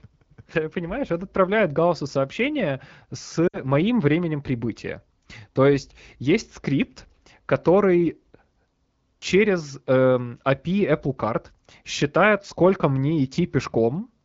Ты понимаешь, это отправляет Гауссу сообщение с моим временем прибытия. То есть есть скрипт, который через э, эм, API Apple Card считает, сколько мне идти пешком